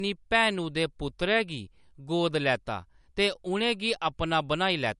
भैनु दे पुत्तरै गी गोदा लैता ते उʼनें गी अपना बनाई